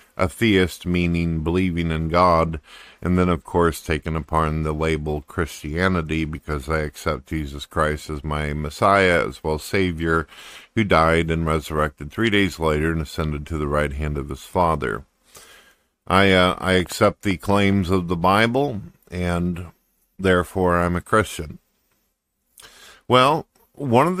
A theist meaning believing in God, and then, of course, taking upon the label Christianity because I accept Jesus Christ as my Messiah as well as Savior, who died and resurrected three days later and ascended to the right hand of his Father. I, uh, I accept the claims of the Bible and therefore I'm a Christian. Well, one of